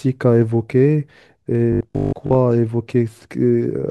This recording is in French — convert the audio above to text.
à évoquer et pourquoi évoquer ce que- un